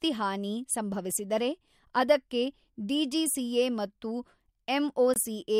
ಹಾನಿ ಸಂಭವಿಸಿದರೆ ಅದಕ್ಕೆ ಡಿಜಿಸಿಎ ಮತ್ತು ಎಂಒಸಿಎ